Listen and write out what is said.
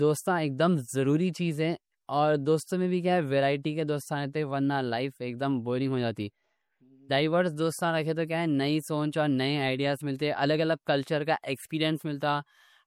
دوستاں اکدم ضروری چیز ہے اور دوستاں میں بھی کیا ہے، ورائٹی کے دوستاں رہتے ہیں ورنہ لائف اکدم بورنگ ہو جاتی ڈائیورس دوستاں رہتے تو کیا ہے، نئی سوچ اور نئے آئیڈیاز ملتے ہیں الگ الگ کلچر کا ایکسپیرینس ملتا